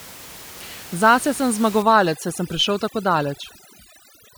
Zase sem zmagovalec, saj sem prišel tako daleč.